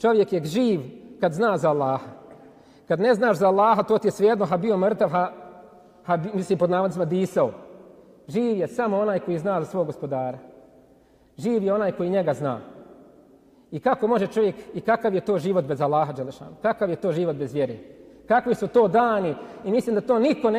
Čovjek je živ kad zna za Allaha. Kad ne znaš za Allaha, to ti je svejedno, ha bio mrtav, ha, ha mislim, pod navodnicima, disao. Živ je samo onaj koji zna za svog gospodara. Živ je onaj koji njega zna. I kako može čovjek, i kakav je to život bez Allaha, Đelešan? Kakav je to život bez vjere? Kakvi su to dani? I mislim da to niko ne